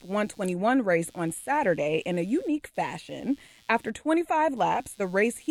121 race on Saturday in a unique fashion. After 25 laps, the race he